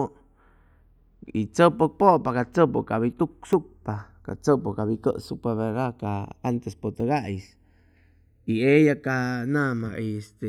y tzʉpʉ pʉpa ca tzʉpʉ cap hʉy tucsucpa ca tzʉpʉ cap hʉy cʉsucpa verda ca antespʉtʉgais y eya ca nama hʉy este